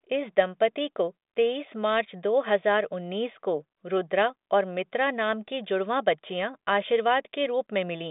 इस दंपति को तेईस मार्च दो हजार उन्नीस को रुद्रा और मित्रा नाम की जुड़वाँ बच्चियाँ आशीर्वाद के रूप में मिलीं।